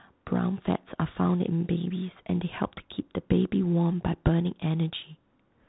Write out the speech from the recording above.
brown fats are found in babies and they help to keep the baby warm by burning energy